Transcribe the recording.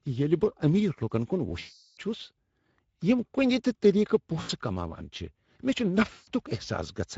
ییلہ بہٕ امیر لکن کن وٕچھان چھس یم کنہ تِہ طریقہٕ پونٛسہٕ کماوان چھ، مےٚ چھ نفرتک احساس گژھان۔